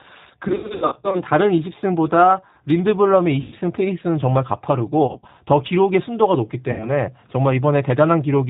그 어떤 다른 20승보다 린드블럼의 20승 페이스는 정말 가파르고 더 기록의 순도가 높기 때문에 정말 이번에 대단한 기록이